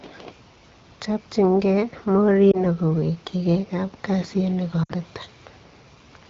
Chobchingei Mourinho kowekigei kapkasii en igoriton.